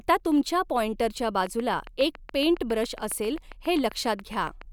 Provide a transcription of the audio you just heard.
आता तुमच्या पाँईंटरच्या बाजूला एक पेंटब्रश असेल हे लक्षात घ्या.